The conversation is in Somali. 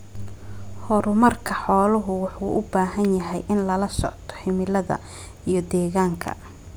Horumarka xooluhu wuxuu u baahan yahay in lala socdo cimilada iyo deegaanka.